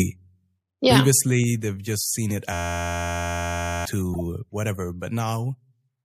Yeah. Previously, they've just seen it to whatever. But now